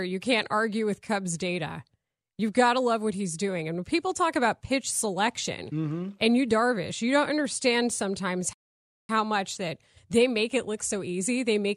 You can't argue with Cubs data. You've got to love what he's doing. And when people talk about pitch selection mm-hmm. and Yu, Darvish, you don't understand sometimes how much that they make it look so easy, they make